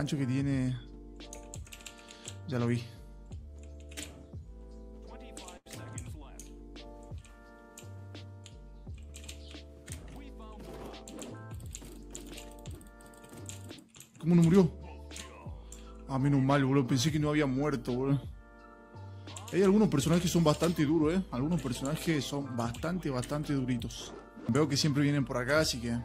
pancho que tiene... Ya lo vi. ¿Cómo no murió? Ah, menos mal, boludo. Pensé que no había muerto, boludo. Hay algunos personajes que son bastante duros, ¿eh? Algunos personajes son bastante, bastante duritos. Veo que siempre vienen por acá, así que...